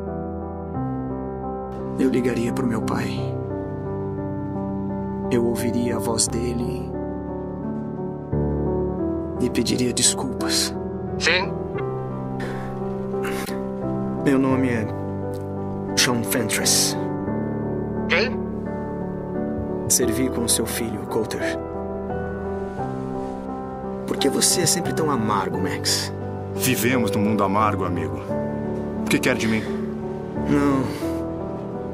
Eu ligaria para o meu pai. Eu ouviria a voz dele e pediria desculpas. Sim? Meu nome é Sean Fentress. Quem? Servi com seu filho, Coulter. Por que você é sempre tão amargo, Max? Vivemos num mundo amargo, amigo. O que quer de mim? Não.